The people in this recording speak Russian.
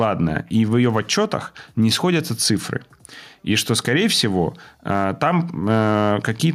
неладное, и в ее отчетах не сходятся цифры. И что, скорее всего, а, там э, какие-то